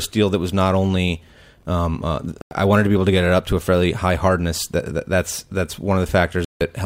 steel that was not only um, uh, I wanted to be able to get it up to a fairly high hardness. That, that, that's that's one of the factors that